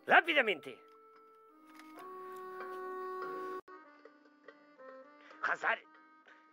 ¡Rápidamente! Hazar,